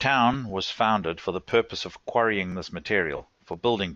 town was founded for the purpose of quarrying this material, for building